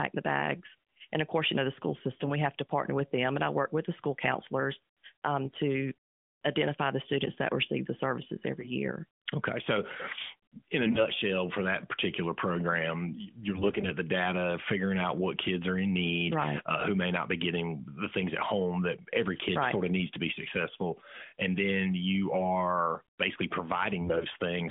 pack the bags. And of course, you know, the school system, we have to partner with them. And I work with the school counselors um, to identify the students that receive the services every year. Okay. So in a nutshell for that particular program you're looking at the data figuring out what kids are in need right. uh, who may not be getting the things at home that every kid right. sort of needs to be successful and then you are basically providing those things